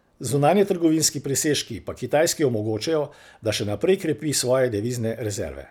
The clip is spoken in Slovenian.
Zunanjetrgovinski presežki pa Kitajski omogočajo, da še naprej krepi svoje devizne rezerve.